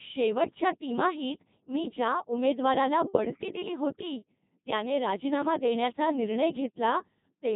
शेवटच्या तिमाहीत मी ज्या उमेदवाराला बढती दिली होती, त्याने राजीनामा देण्याचा निर्णय घेतला